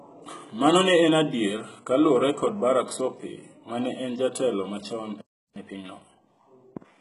Mano ne en adier ka luore kod Barak Sope, ma ne en jatelo machon e pinyno.